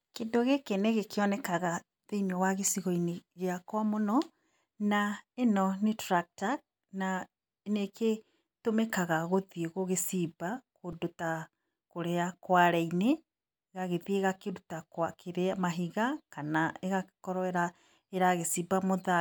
Kĩndũ gĩkĩ nĩgĩkĩonekaga thĩiniĩ wa gĩcigo-inĩ gĩakwa mũno. Na ĩno nĩ tractor na nĩkĩtũmĩkaga gũthiĩ gũcimba kũndũ ta kware-inĩ ĩgagĩthiĩ ĩgakĩruta mahiga kana ĩgagĩkorwo ĩragĩcimba mũthanga